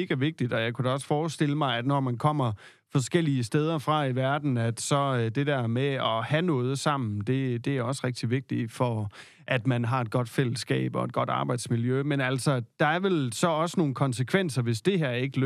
vigtigt, og jeg kunne da også forestille mig, at når man kommer forskellige steder fra i verden, at så øh, det der med at have noget sammen, det, det er også rigtig vigtigt for, at man har et godt fællesskab og et godt arbejdsmiljø. Men altså, der er vel så også nogle konsekvenser, hvis det her ikke